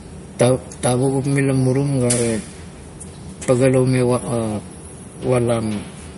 Tavugup mila murum gare paga la ume valain